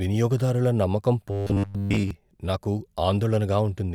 వినియోగదారుల నమ్మకం పోతున్నకొద్దీ నాకు ఆందోళనగా ఉంటుంది.